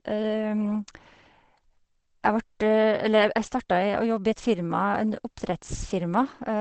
jeg vart eller ev Jeg starta i å jobbe i et firma, en oppdrettsfirma